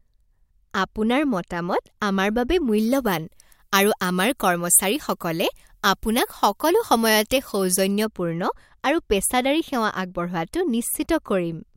আপোনাৰ মতামত আমাৰ বাবে মূল্যৱান, আৰু আমাৰ কৰ্মচাৰীসকলে আপোনাক সকলো সময়তে সৌজন্যপূৰ্ণ আৰু পেছাদাৰী সেৱা আগবঢ়োৱাটো নিশ্চিত কৰিম।